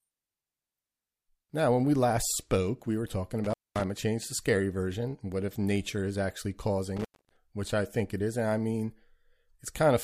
Now, when we last spoke, we were talking climate change, the scary version. What if nature is actually causing which I think it is. And I mean, it's kind of